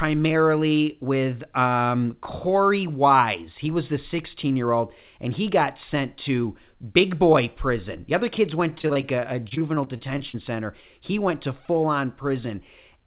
primarily with um, Korey Wise. He was the 16 year old, and he got sent to big boy prison. The other kids went to like a, a juvenile detention center. He went to full on prison.